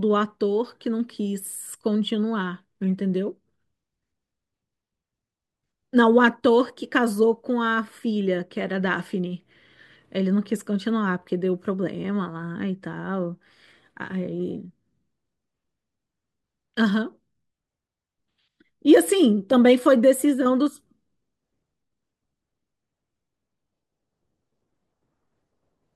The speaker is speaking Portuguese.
do ator que não quis continuar, entendeu? Não, o ator que casou com a filha, que era a Daphne, ele não quis continuar porque deu problema lá e tal. Aí, aham. E assim, também foi decisão dos,